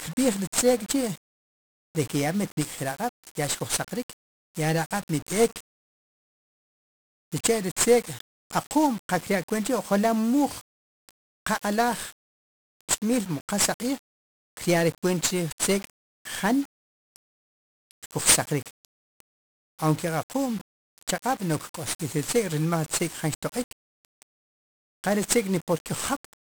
kirb'ij ri tzeek chi' de ke ya mitnik'jir ri aq'ab' ya xkujsaqrik ya ri aq'ab' mit'eek sicha' ri tzeek aqum qa kirya' kuent chi' ojala muuj qa q'alaj ch'mil mu qan saq'iij krya' ri kuent chriij tzeek' jan xkoj saqrik aunke aqum chaq'ab' nuj kk'osk'it ri tzeek' rilmaj ri tzeek' jan xtoq'ik qa ri tz'eek' ni porke jab'